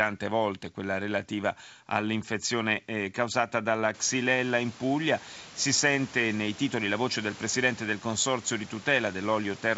tante volte, quella relativa all'infezione eh, causata dalla xylella in Puglia, si sente nei titoli la voce del presidente del Consorzio di tutela dell'olio Terra